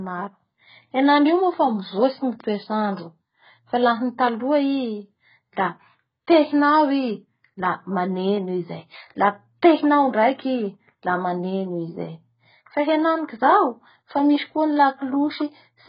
maro henanay io moa fa mivoatsy ny toetrandro fa laha ny taloha i, la pehinao i la maneno i zay, la pehinao ndraiky i; la maneno i zay, fa henaniçky zao fa misy koa ny akoklosy tsy